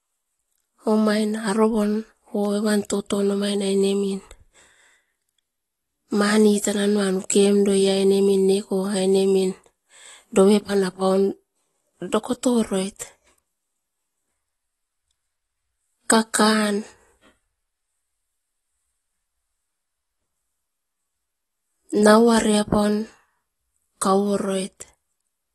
omain arovon oh evan ainemin toton ainemin manitanuan ukem doi ainemin neko ainemin dovepan apaun dokotoroit kakan nauarepan kaoroit